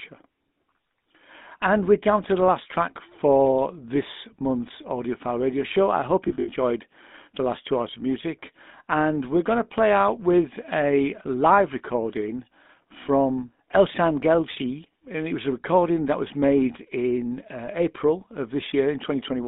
And we're down to the last track for this month's Audiophile Radio Show. I hope you've enjoyed the last two hours of music. And we're going to play out with a live recording from Ehsan And it was a recording that was made in uh, April of this year, in 2021